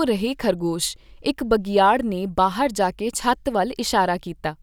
ਰਹੇ ਖ਼ਰਗੋਸ਼, ਇਕ ਬਘਿਆੜ ਨੇ ਬਾਹਰ ਜਾ ਕੇ ਛੱਤ ਵੱਲ ਇਸ਼ਾਰਾ ਕੀਤਾ।